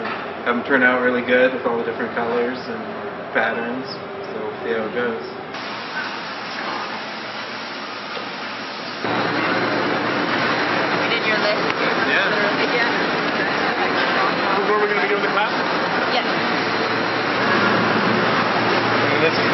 and have them turn out really good with all the different colors and patterns. So we'll see how it goes. this is